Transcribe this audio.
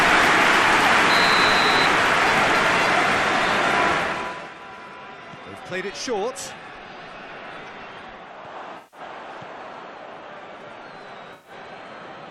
They've played it short.